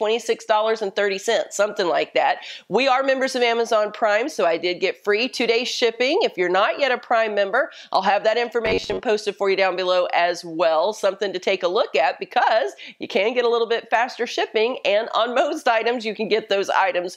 $26.30, something like that. We are members of Amazon Prime, so I did get free two day shipping. If you're not yet a Prime member, I'll have that information posted for you down below as well. Something to take a look at because you can get a little bit faster shipping, and on most items, you can get those items